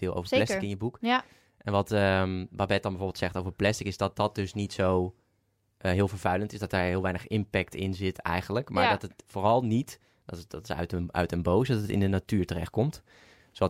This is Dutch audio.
deel over plastic in je boek. Ja. En wat um, ehm, Babette dan bijvoorbeeld zegt over plastic, is dat dat dus niet zo heel vervuilend is. Dat daar heel weinig impact in zit eigenlijk. Maar dat het vooral niet dat is, dat uit, een, uit boos, dat het in de natuur terechtkomt. Zo had